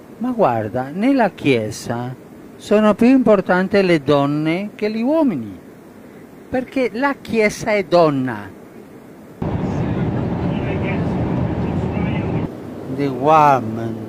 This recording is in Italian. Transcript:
ma guarda, nella Chiesa sono più importanti le donne che gli uomini, perché la Chiesa è donna. The warm,